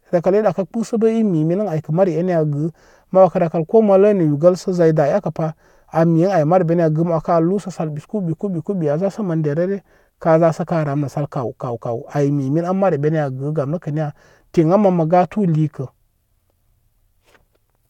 rəkal i ɗakə kpəsə bə imi min ən aykə mari ini gə ma wəkə rəkal ko ma ləy nigu gəl sə zay da ekəpa an mi ən ay mari beni an gə sə ma wəku an lusə sal gbukugbuku gbu an zagə mən derəre ka za sə ka ra nə sal kaw kaw ay mi min in mari beni an gə gam nəkə niya mən mə gatu likə.